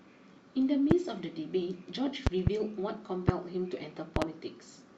in the midst of the debate George revealed what compelled him to enter politics